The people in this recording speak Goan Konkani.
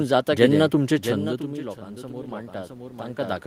जाता कितें, जेन्ना तुमचे छंद तुमी लोकांसमोर माांडटात, तांकां दाखयतात